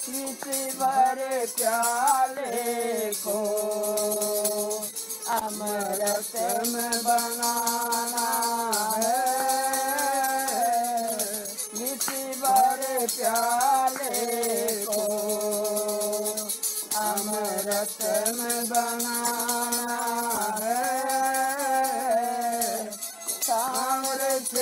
इस भर प्याले को अमृतम बनाना है इस भर प्याले को अमृतम बनाना